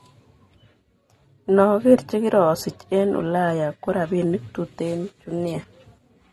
Inoker chekirosich eng Ulaya ko rapinik tuten chu nia.